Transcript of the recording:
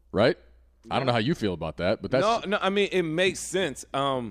right? Yeah. I don't know how you feel about that, but that's no, no. I mean, it makes sense. Um,